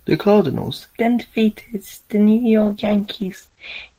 The Cardinals then defeated the New York Yankees